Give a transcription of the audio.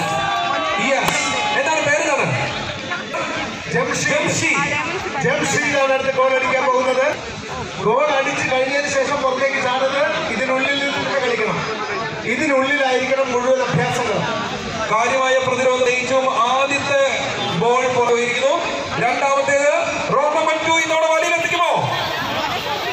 ജംഷീദാണ് അടുത്ത ഗോൾ അടിക്കാൻ പോകുന്നത് ഗോൾ അടിച്ച് കഴിഞ്ഞതിന് ശേഷം പുറത്തേക്ക് ചാടുന്നത് ഇതിനുള്ളിൽ നിന്ന് കളിക്കണം ഇതിനുള്ളിലായിരിക്കണം മുഴുവൻ അഭ്യാസങ്ങൾ കാര്യമായ പ്രതിരോധം ഏറ്റവും ആദ്യത്തെ ബോൾ പോയിരിക്കുന്നു രണ്ടാമത്തേത്